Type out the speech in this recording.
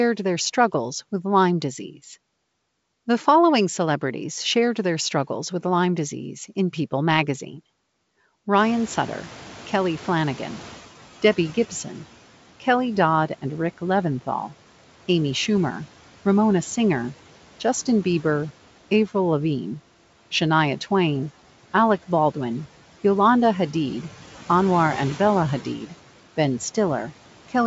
their struggles with Lyme disease. The following celebrities shared their struggles with Lyme disease in People magazine Ryan Sutter, Kelly Flanagan, Debbie Gibson, Kelly Dodd and Rick Leventhal, Amy Schumer, Ramona Singer, Justin Bieber, Avril Lavigne, Shania Twain, Alec Baldwin, Yolanda Hadid, Anwar and Bella Hadid, Ben Stiller, Kelly